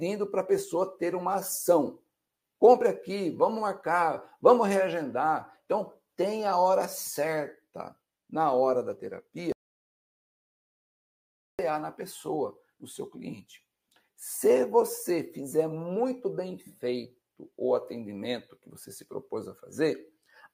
para a pessoa ter uma ação. Compre aqui, vamos marcar, vamos reagendar. Então, tem a hora certa na hora da terapia CTA na pessoa, no seu cliente. Se você fizer muito bem feito o atendimento que você se propôs a fazer,